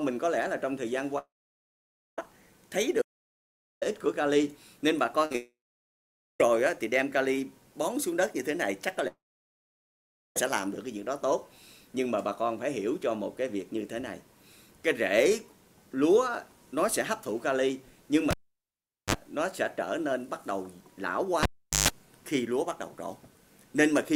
mình có lẽ là trong thời gian qua thấy được ích của kali nên bà con nghĩ rồi á, thì đem kali bón xuống đất như thế này chắc có lẽ sẽ làm được cái việc đó tốt nhưng mà bà con phải hiểu cho một cái việc như thế này cái rễ lúa nó sẽ hấp thụ kali nhưng mà nó sẽ trở nên bắt đầu lão quá khi lúa bắt đầu trổ nên mà khi